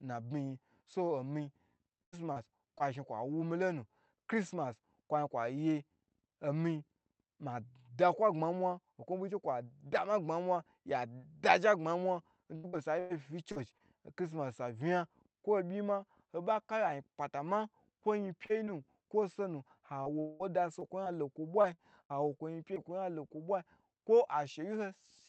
in na abyiyi yi chrisimas kwa zhi kwa wu mi lonu, chrisimas kwo zhi kwa ye ma da kwo agbma in mwa, in kwo yin che kwa da ma gbma in mwa, ya daje agbma in mwa, in tun inge she yi bo fin in church chrisimas sa vnaya ko obyi ma kwo ayi i pata kwo yinpyu yi nu kwo osenu awo kwo kwo yan lo in kwo bwa yi, kwo ashe wy in ho